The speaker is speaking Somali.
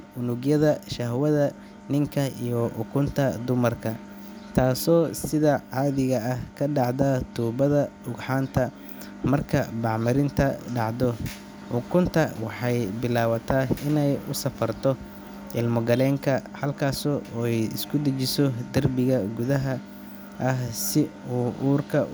unugyada shahwada ninka iyo ukunta dumarka, taasoo sida caadiga ah ka dhacda tuubada ugxanta. Marka bacriminta dhacdo, ukuntu waxay bilaabataa inay u safarto ilmo-galeenka, halkaasoo ay isku dhejiso derbiga gudaha ah si uu uurku